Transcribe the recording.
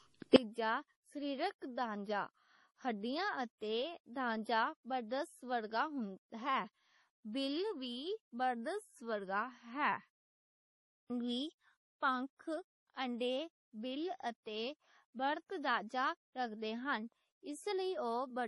تیجھا، سریرک ڈھانچا، ہڈیاں اتے ڈھانچا برڈز ورگا ہوندا اے، بل وی برڈز ورگا ہندا اے۔ پینگوئن، پکھ، انڈے، بل اتے برڈز ڈھانچا رکھ دے ہن، اس لئی او